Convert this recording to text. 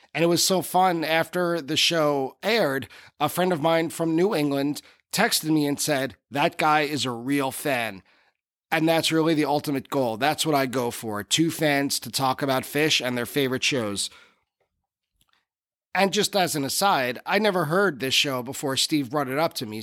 And it was so fun after the show aired, a friend of mine from New England texted me and said, That guy is a real fan. And that's really the ultimate goal. That's what I go for two fans to talk about Phish and their favorite shows. And just as an aside, I never heard this show before Steve brought it up to me,